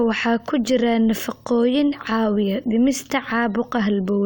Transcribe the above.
waxaa ku jira nafaqooyin caawiya dhimista caabuqa